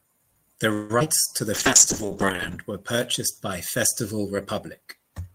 The rights to the festival brand were purchased by Festival Republic.